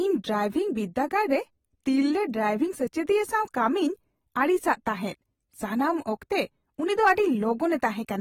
ᱤᱧ ᱰᱨᱟᱭᱵᱷᱤᱝ ᱵᱤᱨᱫᱟᱹᱜᱟᱲ ᱨᱮ ᱛᱤᱨᱞᱟᱹ ᱰᱨᱟᱭᱵᱷᱤᱝ ᱥᱮᱪᱮᱫᱤᱭᱟᱹ ᱥᱟᱶ ᱠᱟᱹᱢᱤᱧ ᱟᱹᱲᱤᱥᱟᱜ ᱛᱟᱦᱮᱫ ᱾ ᱥᱟᱱᱟᱢ ᱚᱠᱛᱮ ᱩᱱᱤ ᱫᱚ ᱟᱹᱰᱤ ᱞᱚᱜᱚᱱ ᱮ ᱛᱟᱦᱮᱸ ᱠᱟᱱᱟ